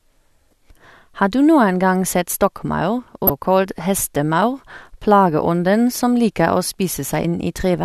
Har du noen gang sett stokkmaur, kalt hestemaur, plageånden som liker å spise seg inn i